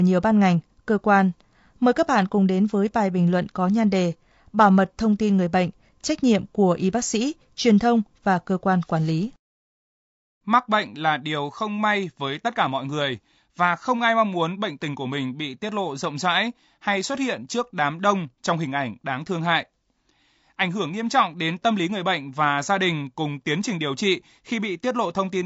nhiều ban ngành, cơ quan. Mời các bạn cùng đến với bài bình luận có nhan đề Bảo mật thông tin người bệnh, trách nhiệm của y bác sĩ, truyền thông và cơ quan quản lý. Mắc bệnh là điều không may với tất cả mọi người và không ai mong muốn bệnh tình của mình bị tiết lộ rộng rãi hay xuất hiện trước đám đông trong hình ảnh đáng thương hại. Ảnh hưởng nghiêm trọng đến tâm lý người bệnh và gia đình cùng tiến trình điều trị khi bị tiết lộ thông tin